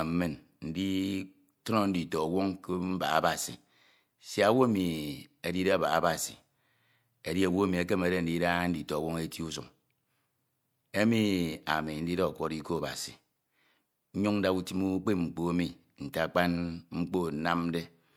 min ndituño ndito nweñ ke mbak Abasi siak owu ami edide abak Abasi edi owu emi ekemede ndida nditoñwọñ eti usuñ, emi ami ndide ọkunro lko Abasi, nnyiñ nda utim ukpep mkpo enai nte akpan mkpo nnamde